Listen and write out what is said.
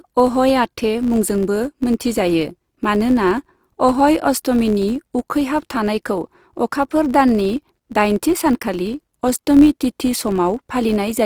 अह'य आथे मुंजोंबो मोनथिजायो, मानोना अह'य अष्टमीनि उखैहाब थानायखौ अखाफोर दाननि दाइनथि सानखालि अष्टमी तिथि समाव फालिनाय